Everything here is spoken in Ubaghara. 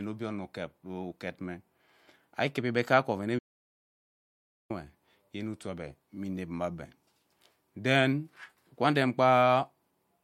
mme obie ono uket mme ari ikep ebe kaeke oven ewe yene utuu ebe uwe inep mme ebe then